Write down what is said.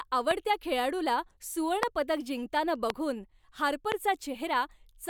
आवडत्या खेळाडूला सुवर्णपदक जिंकताना बघून हार्परचा चेहरा